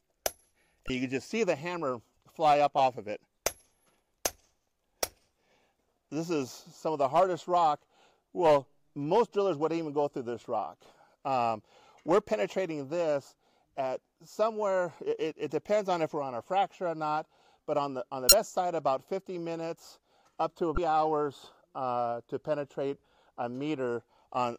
and you can just see the hammer fly up off of it. This is some of the hardest rock. Well, most drillers wouldn't even go through this rock. Um, we're penetrating this at somewhere, it, it depends on if we're on a fracture or not, but on the, on the best side, about 50 minutes up to hours uh, to penetrate a meter on,